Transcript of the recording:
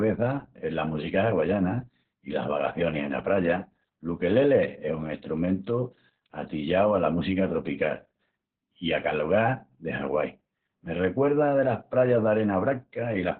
cabeça es la música hawaiana i las vagacionis ena praya. L'ukelele es un estrumentu atillau ala música tropical i acalugá de Hawai. Me recuerda delas prayas d'arena branca i las